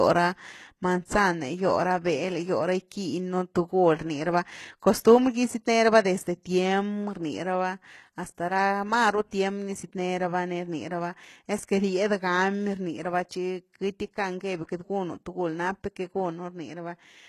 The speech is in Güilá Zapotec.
gyó ra manzan’e, gyo ra bél’e gyó ra gickin nú tugul rni raba, costumbr gy sied-né raba desde tiem rnii raba, hasta máru tiem ni zied-ne raba ni rni raba, esque ried gamy rniraba tchi queity ckan gebiu queity gunu tugul, napu que gúnu ni rni raba,